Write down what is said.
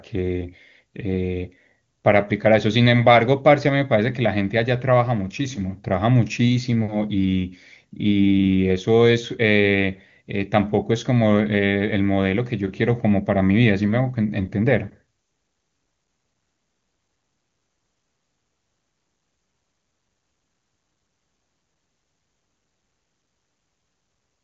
que, eh, para aplicar a eso. Sin embargo, parce, a mí me parece que la gente allá trabaja muchísimo, trabaja muchísimo y, y eso es, eh, eh, tampoco es como eh, el modelo que yo quiero como para mi vida, ¿sí me hago enten- entender?